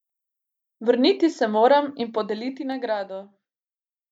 Vrniti se moram in podeliti nagrado.